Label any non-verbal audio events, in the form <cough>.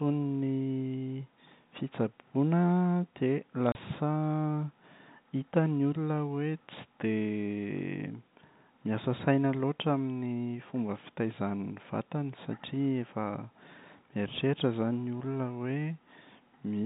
fandrosoan’ny <hesitation> fitsaboana dia lasa <hesitation> hita ny olona hoe tsy dia <hesitation> miasa saina loatra amin’ny fomba fitaizany vatana satria efa mieritreritra izany ny olona hoe